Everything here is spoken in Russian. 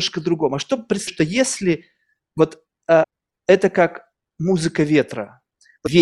немножко другом. А что, представь что если вот э, это как музыка ветра.